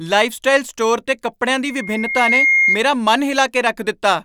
Lifestyle store 'ਤੇ ਕੱਪੜਿਆਂ ਦੀ ਵਿਭਿੰਨਤਾ ਨੇ ਮੇਰਾ ਮਨ ਹਿਲਾ ਕੇ ਰੱਖ ਦਿੱਤਾ!